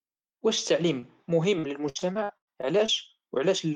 واش التعليم مهم للمجتمع، علاش وعلاش